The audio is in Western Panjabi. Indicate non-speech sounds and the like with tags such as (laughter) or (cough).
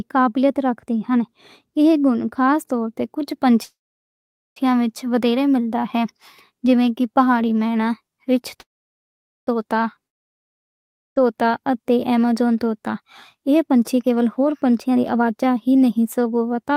قابلیت رکھدے ہاں۔ ایہہ بولی خاص طور تے کجھ پنچھی وچ ودھیرے ملدی ہے۔ جیویں کہ طوطا (hesitation) طوطا اتے امازون طوطا۔ ایہہ پنچھی کِوَل ہور پنچیاں دیاں آوازاں ہی نہیں سُن دے۔ واتاورن